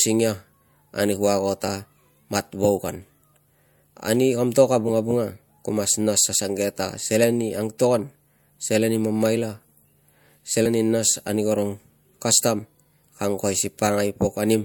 using ia ani ku ago ta mat vauk an, ani kam to ka vungavunga ku mas nas asange ta selen i angtogon, selen i mamaila, selen i nas ani karong kastam ka angkuai si ka pakangai pok anim